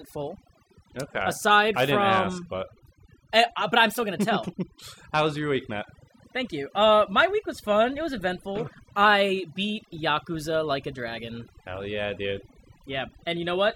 eventful. Okay. Aside I from, didn't ask, but eh, uh, but I'm still gonna tell. How was your week, Matt? Thank you. Uh, my week was fun. It was eventful. I beat Yakuza like a dragon. Hell yeah, dude. Yeah, and you know what?